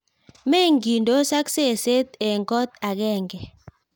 Mengitos ak seset eng kot agenge